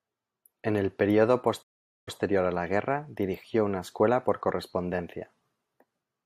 En el período posterior a la guerra, dirigió una escuela por correspondencia.